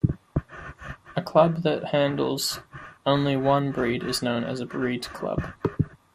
A club that handles only one breed is known as a breed club.